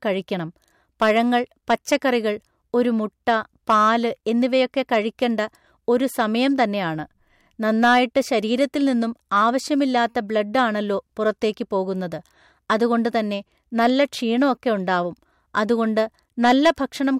കഴിക്കണം പഴങ്ങള്‍ പച്ചക്കറികള്‍ ഒരു മുട്ട പാല് എന്നിവയൊക്കെ കഴിക്കണ്ട ഒരു സമയം തന്നെ ആണ്. നന്നായിട്ട് ശരീരത്തിൽ നിന്നും ആവശ്യമില്ലാത്ത ബ്ലഡ് ആണല്ലോ പൊറത്തേക്ക് പോകുന്നത്. അതുകൊണ്ട് തന്നെ നല്ല ക്ഷീണൊക്കെ ഉണ്ടാവും. അതുകൊണ്ട് നല്ല ഭക്ഷണം